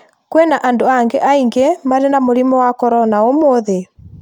Kwĩ na andũ angĩ aingĩ marĩ na mũrimũ wa corona ũmũthĩ